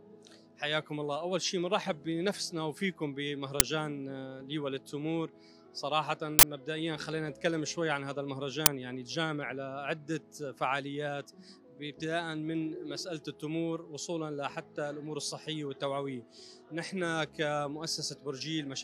حياكم الله اول شيء مرحب بنفسنا وفيكم بمهرجان آه، ليوا للتمور صراحة مبدئيا خلينا نتكلم شوي عن هذا المهرجان يعني جامع لعدة فعاليات ابتداء من مسألة التمور وصولا لحتى الأمور الصحية والتوعوية نحن كمؤسسة برجيل